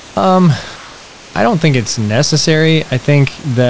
Um, I don't think it's necessary. I think